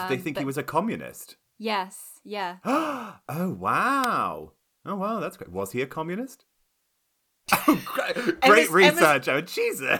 um, they think but... he was a communist? Yes, yeah. oh wow! Oh wow, that's great. Was he a communist? Oh, great, research! Emma's, oh Jesus!